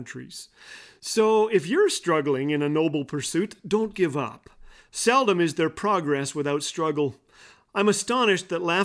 countries. So if you're struggling in a noble pursuit, don't give up. Seldom is there progress without struggle. I'm astonished that Laugh